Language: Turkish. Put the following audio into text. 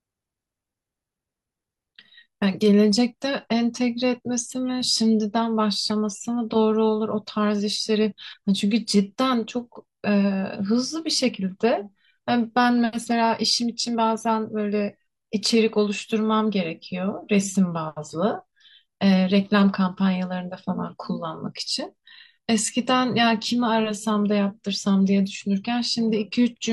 Yani gelecekte entegre etmesi mi, şimdiden başlaması mı doğru olur o tarz işleri? Yani Çünkü cidden çok e, hızlı bir şekilde. Yani ben mesela işim için bazen böyle içerik oluşturmam gerekiyor, resim bazlı e, reklam kampanyalarında falan kullanmak için. Eskiden ya kimi arasam da yaptırsam diye düşünürken şimdi iki üç